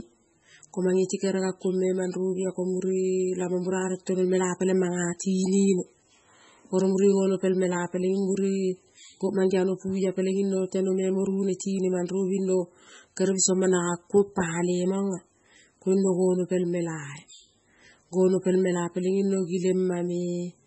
Ko maneti kere gankuon me marobia ko mure lamon mana tinino. Oro mure gono pelmela mangiano puia pelenin no teno mo runetini marobi in kere bisomon na gankun pale mona koin no gono pel mela gono pel mela pelenin no gilema me.